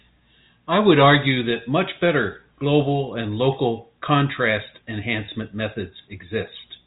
I would argue that much better global and local contrast enhancement methods exist.